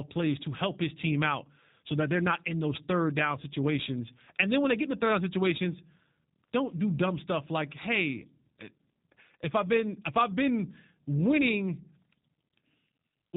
plays to help his team out so that they're not in those third down situations. And then when they get in the third down situations, don't do dumb stuff like, hey, if I've been if I've been winning